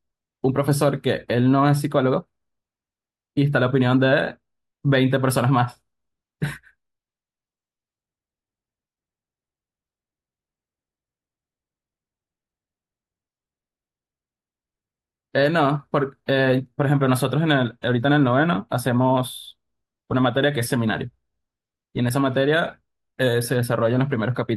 un profesor que él no es psicólogo y está la opinión de 20 personas más. Eh, no, por, eh, por ejemplo, nosotros en el, ahorita en el noveno hacemos una materia que es seminario. Y en esa materia eh, se desarrollan los primeros